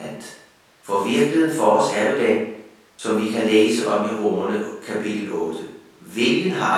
sandt. For virkeligheden for os er jo den, som vi kan læse om i Romerne kapitel 8. Viljen har